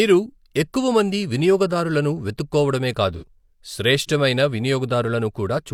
మీరు ఎక్కువ మంది వినియోగదారులను వెతుక్కోవడమే కాదు, శ్రేష్టమైన వినియోగదారులను కూడా